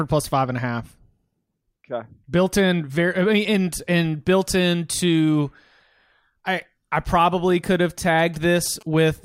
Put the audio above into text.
plus five and a half. Okay. Built in very and and built into. I I probably could have tagged this with